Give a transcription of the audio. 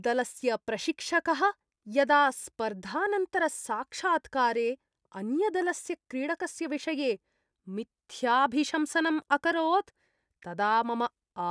प्रशिक्षकः यदा स्पर्धानन्तरसाक्षात्कारे अन्यदलस्य क्रीडकस्य विषये मिथ्याभिशंसनम् अकरोत् तदा मम